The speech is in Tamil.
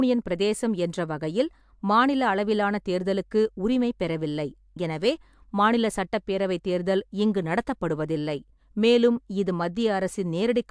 யூனியன் பிரதேசம் என்ற வகையில், மாநில அளவிலான தேர்தலுக்கு உரிமை பெறவில்லை, எனவே மாநில சட்டப்பேரவைத் தேர்தல் இங்கு நடத்தப்படுவதில்லை, மேலும் இது மத்திய அரசின் நேரடிக்